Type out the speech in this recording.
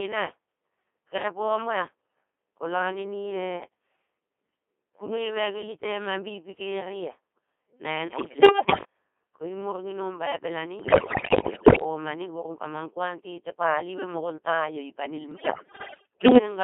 pena-a kerepomoa kola ne, ne-e komoi me geli tema i pikereia nai naio lema-a. Koiung mure ginong baipelane gerepomane gurung ka mang kiuang te tepalive mo goltaio ipane el mela pineng